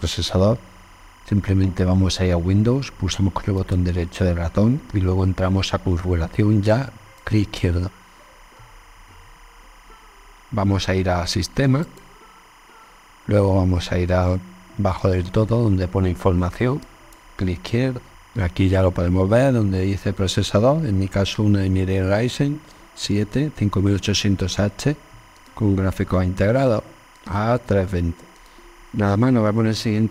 microprocesador. Simplemente vamos ahí a Windows, pulsamos con el botón derecho del ratón y luego entramos a configuración ya, clic izquierdo. Vamos a ir a sistema, luego vamos a ir a bajo del todo donde pone información, clic izquierdo. Aquí ya lo podemos ver donde dice procesador, en mi caso una AMD Ryzen 7 5800H con gráfico integrado a 320. Nada más, nos vemos en el siguiente